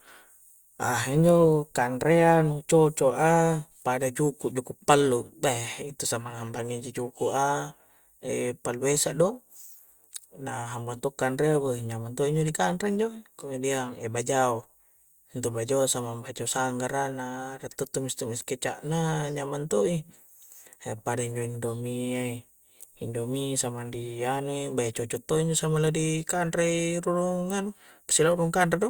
Ahe injo' kanreang' coco'a pada juku', juku' pallu beh intu' samanga juku'a e' pallu' esa' do na jambang to kanrea' beh nyamang to' injo' di kanre njo', kemudian e' bajao' intu' bajao samang bajo' sanggara na re' tumis'tumis keca'na anyamang to'i e' pada injo' indomi', indomi' samang dih' anu'i beh cocok' to' njo' samula dih kanre'i rung nganu', pisalalong kanre' do